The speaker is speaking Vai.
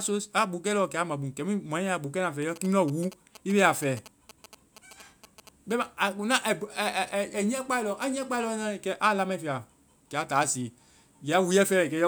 sooe-a bokɛe lɔɔ kɛ a mabuŋ. Kɛmu mɔ i a bokɛna fɛ i lɔ kiimu lɔ wuu, i be a fɛ. Bɛma ai a kuŋ na ai nyiiɛ kpae lɔŋ. A nyiiɛ kpae lɔŋnde, kɛ a lamae fia. Kɛ a taa a sii. Ya wuuɛ fɛe, i yɔ